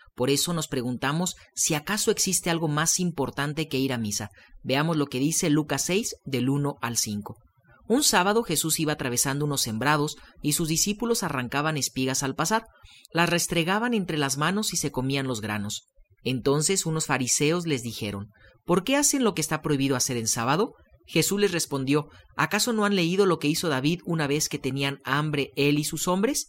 Por eso nos preguntamos si acaso existe algo más importante que ir a misa. Veamos lo que dice Lucas 6 del 1 al 5. Un sábado Jesús iba atravesando unos sembrados y sus discípulos arrancaban espigas al pasar, las restregaban entre las manos y se comían los granos. Entonces unos fariseos les dijeron, ¿por qué hacen lo que está prohibido hacer en sábado? Jesús les respondió, ¿acaso no han leído lo que hizo David una vez que tenían hambre él y sus hombres?